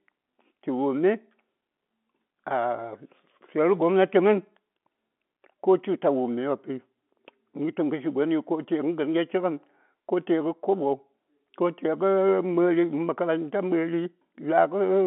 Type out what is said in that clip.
tə wummi a tlə:r gobnati mən ko chik ta wummi wopi mə tu ŋəshi gonni ko teŋə ŋənŋə chiŋən ko teŋə kobo, ko teŋə məri makaranta məri